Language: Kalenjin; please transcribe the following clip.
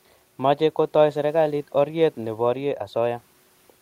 mache kotoi serikalit oret ne porie asoya